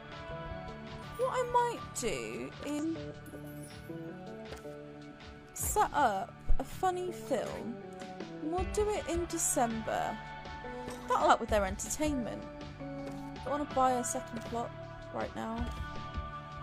what I might do set up a funny film and we'll do it in December. That'll help with their entertainment. want to buy a second plot right now.